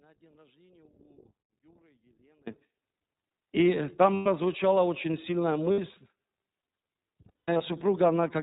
на день рождения у Юры, Елены, и там прозвучала очень сильная мысль. Моя супруга, она когда